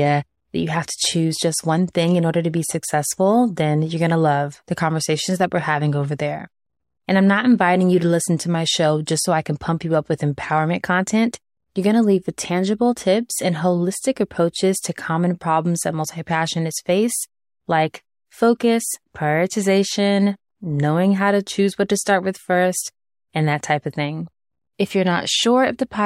that you have to choose just one thing in order to be successful, then you're going to love the conversations that we're having over there. And I'm not inviting you to listen to my show just so I can pump you up with empowerment content. You're going to leave with tangible tips and holistic approaches to common problems that multi passionates face, like focus, prioritization, knowing how to choose what to start with first, and that type of thing. If you're not sure if the